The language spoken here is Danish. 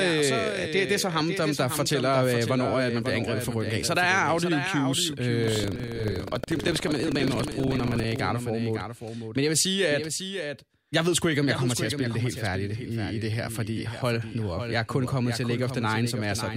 Ja, og så... Øh, det, det er så ham, der, der fortæller, øh, hvornår at øh, man bliver angrebet for ryggen af. Så der er audio cues, øh, øh, og dem, dem skal man med også bruge, når man er i guard mode. Men jeg vil sige, at... Jeg ved sgu ikke, om jeg kommer til at spille det helt færdigt i, i det her, fordi hold nu op. Jeg er kun kommet til League of the Nine, som er sådan